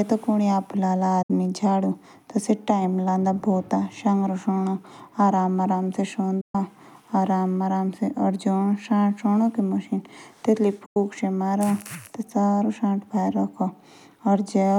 टेटुके चिकन के धोनो पीडीनो। ते कुकर दो टमाटर प्याज़ लशीं। ये कटिये ची ओडो। ते माचोई धनिया